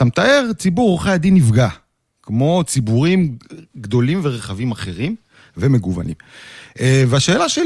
מתאר, ציבור עורכי הדין נפגע. כמו ציבורים גדולים ורחבים אחרים. ומגוונים. אה, והשאלה שלי,